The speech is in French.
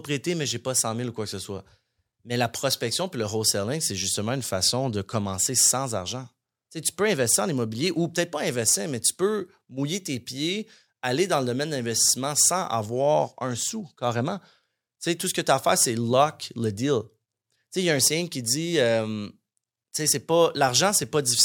propriété, mais je n'ai pas 100 000 ou quoi que ce soit. Mais la prospection puis le wholesaling, c'est justement une façon de commencer sans argent. tu peux investir en immobilier ou peut-être pas investir, mais tu peux mouiller tes pieds, aller dans le domaine d'investissement sans avoir un sou, carrément. Tu tout ce que tu as à faire, c'est lock le deal. Tu il y a un signe qui dit tu sais, c'est pas l'argent, c'est pas difficile